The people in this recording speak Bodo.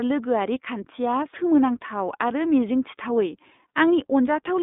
लोगोआरि खान्थिया सोमोनांथाव आरो मिजिंथिथावै, आंनि अनजाथाव